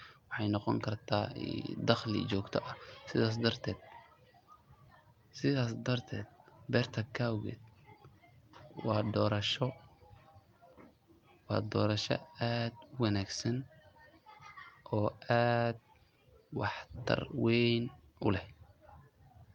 waxay noqon kartaa il dakhli joogto ah. Sidaas darteed beerta courgette waa doorasho wanaagsan oo waxtar leh.